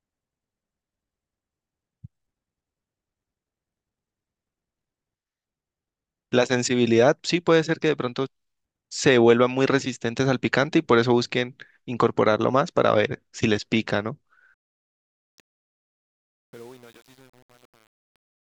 La sensibilidad sí puede ser que de pronto se vuelvan muy resistentes al picante y por eso busquen incorporarlo más para ver si les pica, ¿no? Pero bueno, yo sí soy muy malo para el, para el